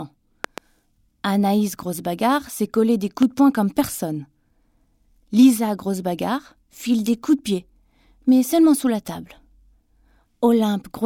Anaïs bagarre s'est coller des coups de poing comme personne. Lisa bagarre file des coups de pied, mais seulement sous la table. Olympe